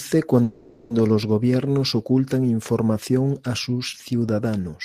cuando los gobiernos ocultan información a sus ciudadanos.